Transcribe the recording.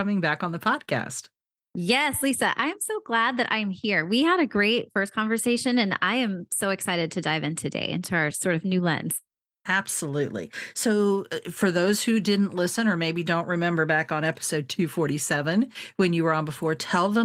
coming back on the podcast. Yes, Lesa, I am so glad that I'm here. We had a great first conversation, and I am so excited to dive in today into our sort of new lens. Absolutely. So, uh, for those who didn't listen or maybe don't remember back on episode 247 when you were on before, tell them